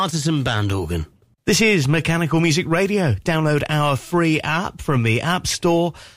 Artizan band organ. This is Mechanical Music Radio. Download our free app from the App Store